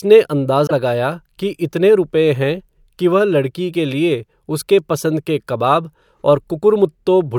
उसने अंदाज़ा लगाया, कि इतने रुपए हैं, कि वह लड़की के लिए, उसके पसंद के कबाब, और कुकुरमुत्तो